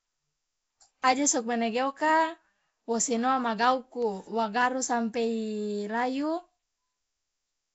aje sokomanege oka wosi noa ma gauku wa garu sampe i layu.